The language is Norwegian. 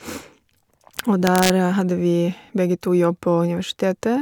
Og der hadde vi begge to jobb på universitetet.